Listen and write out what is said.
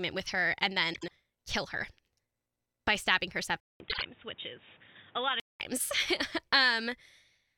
with her and then kill her by stabbing her 17 times, which is a lot of times. um,